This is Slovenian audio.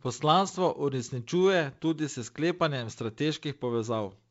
Poslanstvo uresničuje tudi s sklepanjem strateških povezav.